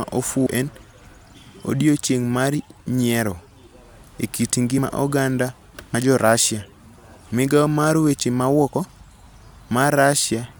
ofuwo - en "odiechieng' mar nyiero" e kit ngima oganda mar Jo-Russia - Migawo mar Weche Maoko mar Russia